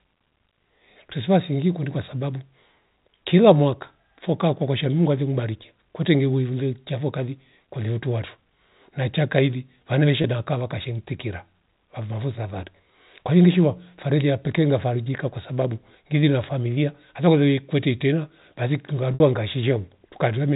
krismasi ngilikundi kwasabbu kila foka kwa kusha mungu ngaturubariki kwete ngweile chavokali kweve utu watu na chai kaili vale wesha daka wakashentikiara wa vrovro vasanda kwamvisha farilia peke nga farijika kwasabu ngivi na familia asa ulie kwetete tera basi kungadua ngaishishavo tukandiame